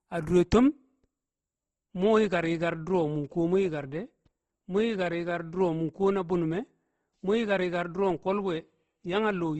a dure tum mu yi̱kar yi̱kar dʉro̱ mun kuwo mu yikar de, mu yi̱kar yikan mun kuwo na bunum e mu yikar yikar duro nkol bwe yung a loo